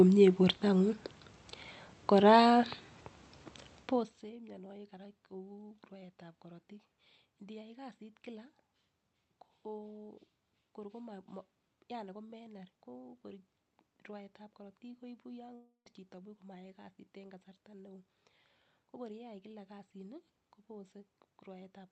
komie bortong'ung kora bose kora mionwogik kou rwaetab korotik ndiyai kasit kila ko kor komo yani komener rwaetab korotik koibu yan chito buch komayai kasarta neoo ko kor yeai kila kasit ni kobose rwaetab